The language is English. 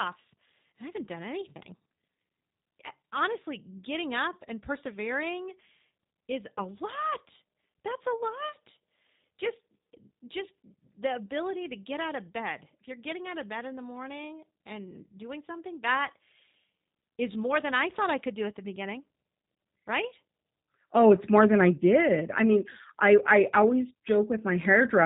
and i haven't done anything eh, honestly getting up and persevering is a lot that's a lot just just the ability to get out of bed if you're getting out of bed in the morning and doing something that is more than I thought I could do at the beginning, right? Oh, it's more than I did. I mean, I, I always joke with my hairdresser